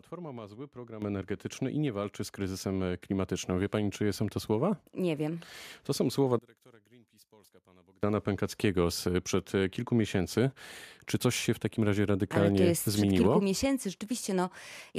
Platforma ma zły program energetyczny i nie walczy z kryzysem klimatycznym. Wie pani, czyje są to słowa? Nie wiem. To są słowa dyrektora Greenpeace Polska, pana Bogdana Pękackiego przed e, kilku miesięcy. Czy coś się w takim razie radykalnie Ale to jest zmieniło? kilku miesięcy, rzeczywiście. No,